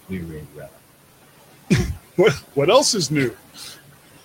we're irrelevant. What, what else is new?